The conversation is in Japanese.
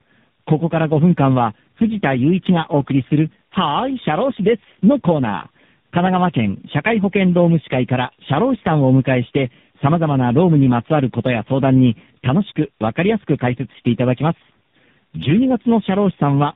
ここから5分間は藤田雄一がお送りする、はーい、社労士ですのコーナー。神奈川県社会保険労務士会から社労士さんをお迎えして様々な労務にまつわることや相談に楽しくわかりやすく解説していただきます。12月の社労士さんは